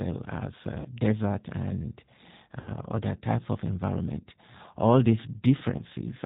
well as uh, desert and uh, other types of environment. All these differences,